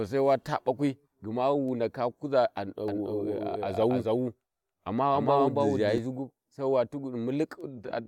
Sai wa taa ɓakwi to Sai wa taa bakwi gma wu ndaka kuʒa a a’u a ʒawu amma gha bawa zhayi zugub gudi mulik